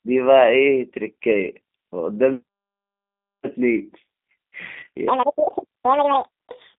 دي بقى إيه تركاية فقدامنا اتنين يا إما ميسي يا إما دي ماريا